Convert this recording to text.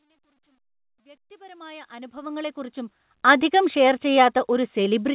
കരിയറിനെക്കുറിച്ചും വ്യക്തിപരമായ അനുഭവങ്ങളെക്കുറിച്ചും അധികം ഷെയർ ചെയ്യാത്ത ഒരു സെലിബ്രിറ്റി!